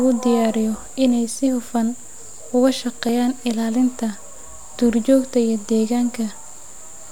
lagu diyaariyo inay si hufan uga shaqeeyaan ilaalinta duurjoogta iyo deegaanka.